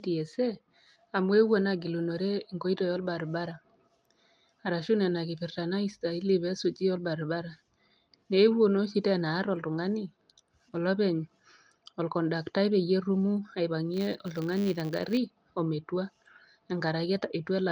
NTSA amu eewuo naa agilunore inkotoi olbarabara aashu nena kipirta naastahili pee esuji olbaribara. Eepuo nooshi teena aar oltung'ani olopeny olkondaktai peyie erumu oltung'ani aipang'ie oltung'ani te ngari metua enkara ake eitu elak